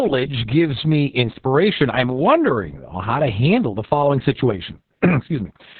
knowledge gives me inspiration. I'm wondering, though, how to handle the following situation. Excuse me.